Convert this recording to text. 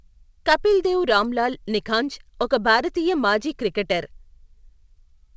కపిల్ దేవ్ రాంలాల్ నిఖాంజ్ ఒక భారతీయ మాజీ క్రికెటర్.